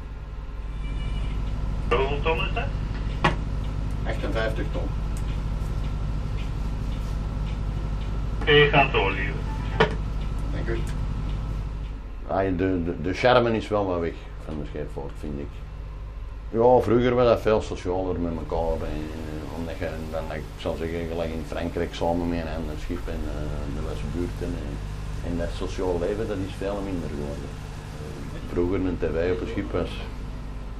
Hoeveel ton is dat? 58 ton. e gaat Dank u. Ah, de, de, de charme is wel wat weg van de Scheepvaart, vind ik. Ja, vroeger was dat veel socialer met elkaar. En, eh, omdat je, dan, ik zou zeggen, gelijk in Frankrijk samen met een ander schip en eh, de buurten. Eh, en, dat sociaal leven dat is veel minder geworden. Vroeger een tv op een schip was